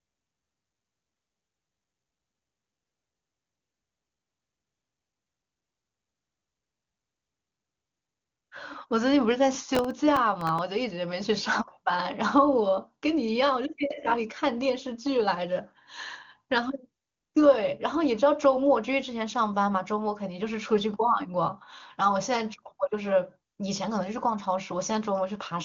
我最近不是在休假嘛，我就一直没去上班。然后我跟你一样，我就天在家里看电视剧来着。然后对，然后你知道周末，就因为之前上班嘛，周末肯定就是出去逛一逛。然后我现在周末就是以前可能就是逛超市，我现在周末去爬